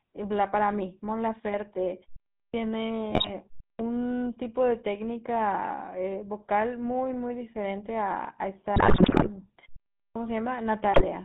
la- para mí, Mon Laferte tiene un tipo de técnica eh, vocal muy, muy diferente a, a esta, ¿cómo se llama? Natalia.